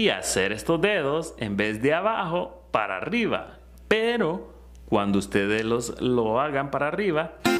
hacer estos dedos en vez de abajo para arriba. Pero cuando ustedes los, lo hagan para arriba,